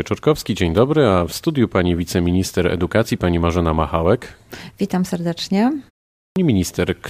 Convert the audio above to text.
Wieczorkowski. Dzień dobry, a w studiu pani wiceminister edukacji, pani Marzena Machałek. Witam serdecznie. Pani minister,